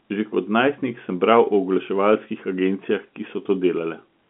Že kot najstnik sem bral o oglaševalskih agencijah, ki so to delale.